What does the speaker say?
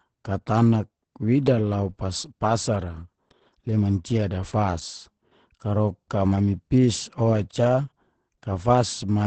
tatanak wida lau pas pasar a le macia dafas. Karoka mami pis oca, kafas mami